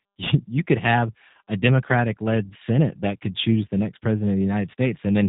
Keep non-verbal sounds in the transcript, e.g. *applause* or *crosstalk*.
*laughs* you, could have a Democratic led Senate that could choose the next president of the United States. And then